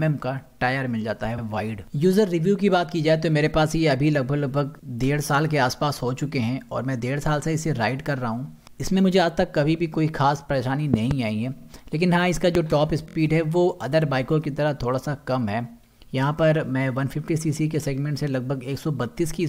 mm का tyre मिल जाता है वाइड यूज़र रिव्यू की बात की जाए तो मेरे पास ये अभी लगभग लगभग डेढ़ साल के आसपास हो चुके हैं और मैं डेढ़ साल से इसे राइड कर रहा हूँ इसमें मुझे आज तक कभी भी कोई खास परेशानी नहीं आई है लेकिन हाँ इसका जो टॉप स्पीड है वो अदर बाइकों की तरह थोड़ा सा कम है यहाँ पर मैं 150 सीसी के सेगमेंट से लगभग 132 की